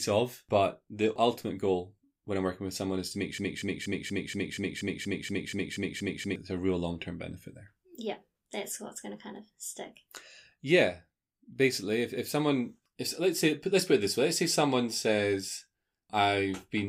of. But the ultimate goal when I'm working with someone is to make sure It's a real long term benefit there. Yeah, that's what's going to kind of stick. Yeah, basically, if if someone if let's say let's put it this way, let's say someone says I've been